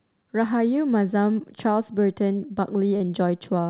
Rahayu Mahzam Charles Burton Buckley and Joi Chua